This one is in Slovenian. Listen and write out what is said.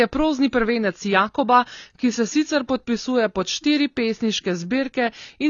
je prozni prvenec Jakoba, ki se sicer podpisuje pod štiri pesniške zbirke